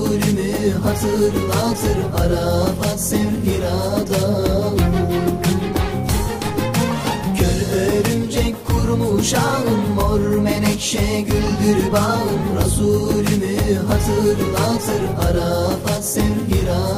Resulümü hatırlatır Arafat sevhirada Kör örümcek kurmuş ağın, Mor menekşe güldür bağım Resulümü hatırlatır Arafat sevhirada